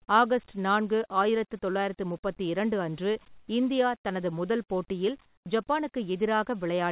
August நான்கு, ஆயிரத்து தொள்ளாயிரத்து முப்பத்தி இரண்டு அன்று, இந்தியா தனது முதல் போட்டியில் ஜப்பானுக்கு எதிராக